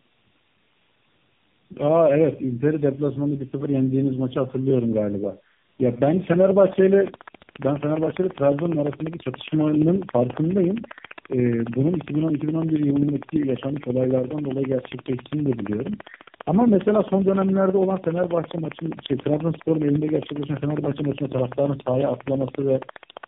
Aa evet Inter'i deplasmanda bir sıfır yendiğiniz maçı hatırlıyorum galiba. Ya ben Fenerbahçe ile ben Fenerbahçe ile Trabzon'un arasındaki çatışmanın farkındayım. Ee, bunun 2010-2011 yılındaki yaşanmış olaylardan dolayı gerçekleştiğini de biliyorum. Ama mesela son dönemlerde olan Fenerbahçe maçın şey Trabzonspor'un evinde gerçekleşen Fenerbahçe maçında taraftarın sahaya atlaması ve